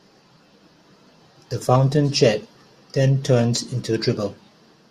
The fountain jet then turns into a dribble.